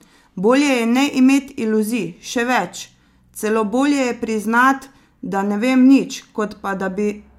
Bolje je ne imet iluzij, še več, celo bolje je priznat, da ne vem nič, kot pa da bi